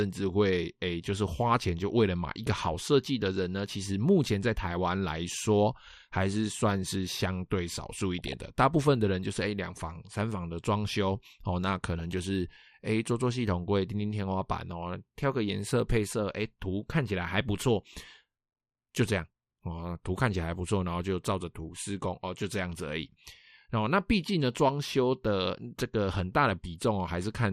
至会，哎，就是花钱就为了买一个好设计的人呢，其实目前在台湾来说，还是算是相对少数一点的。大部分的人就是，诶，两房、三房的装修，哦，那可能就是。哎，做做系统柜，钉钉天花板哦，挑个颜色配色，哎，图看起来还不错，就这样哦，图看起来还不错，然后就照着图施工哦，就这样子而已。哦，那毕竟呢，装修的这个很大的比重哦，还是看